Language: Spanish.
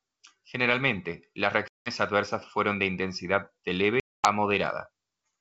Generalmente, las reacciones adversas fueron de intensidad de leve a moderada.